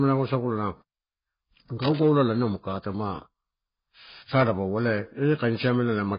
uasagula kaukau la ina magukatai sadapaua ela, en kain siamelaua